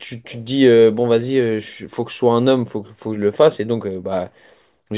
tu, tu te dis, euh, bon, vas-y, euh, je- faut que je sois un homme, faut, que- faut que je le fasse. Et donc, euh, bah, j'y